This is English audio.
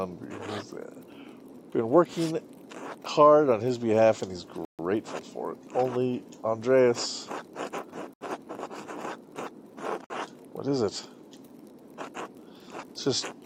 on uh, been working hard on his behalf, and he's grateful for it. Only Andreas. What is it? It's just